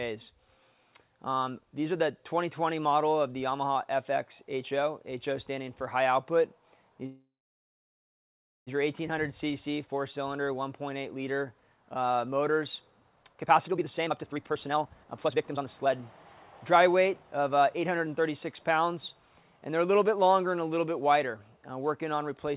Reyes. Um, these are the 2020 model of the Yamaha FXHO, HO standing for high output. These are 1800cc, four cylinder, 1.8 liter uh, motors. Capacity will be the same, up to three personnel uh, plus victims on the sled. Dry weight of uh, 836 pounds, and they're a little bit longer and a little bit wider. Uh, working on replacing